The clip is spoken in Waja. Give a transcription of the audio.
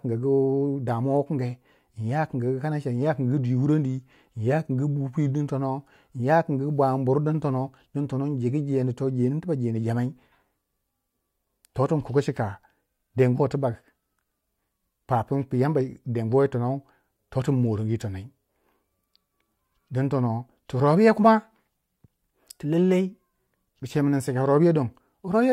ᴛᴏʜ ᴅɪɴɢɪɴ ᴛᴏɴᴏ, ᴅᴏʟᴇ ɪɴꜱᴇᴋᴀ ᴊᴀᴍᴀ ɪɴ ᴄᴇᴍɪɴ, ᴛᴏᴛɪ ᴍɪ ᴛɪʙᴀᴋ ɪɴ ᴋᴏɢᴜ ᴄɪᴋᴀ ᴀ ɢᴡᴀʟᴀɴɢɴᴀ ᴅɪɴɢɪɴ ᴛᴏɴᴏ ɪɴ ᴊᴇɢᴜ ɪɴɴᴜɢᴜ ᴛᴇɴʏᴇᴜ ɪɴʏᴀᴋɪɴɢᴜɴɢᴜ ᴅᴀᴍᴜᴡᴀ ᴡᴜ ᴋɪɴɢᴇ, ɪɴʏᴀ ᴋɪɢɪɴɢᴜ ᴋᴀɴᴀᴄʜᴀ ɪɴʏᴀ ᴋɪɴɢɪɴɢᴜ ᴅɪɪ ᴡᴜʀᴏɴᴅɪ, ɪɴʏᴀ ᴋɪɴɢᴜ ʙᴡᴜ ᴘᴡɪᴜ ᴅɪɴ ᴛᴏɴᴏ, ɪɴʏᴀ ᴋɪɴɢᴜ ʙᴡᴀɴɢ ʙᴜʀᴜᴜ ᴅɪɴ ᴛᴏɴᴏ, ᴅɪɴ ᴛᴏɴᴏ ɪɴᴊᴇɢᴜ ᴊᴇɴᴅɪɪ ᴛᴏʜ, ᴊᴇɴᴅɪɴ